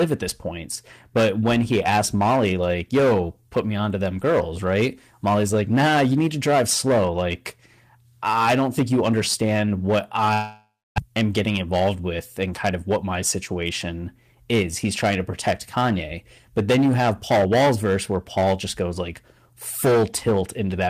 at this point. But when he asked Molly, like, yo, put me onto them girls, right? Molly's like, nah, you need to drive slow. Like, I don't think you understand what I am getting involved with and kind of what my situation is. He's trying to protect Kanye. But then you have Paul Wall's verse where Paul just goes like full tilt into that